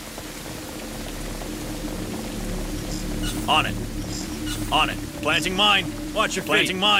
On it. Planting mine.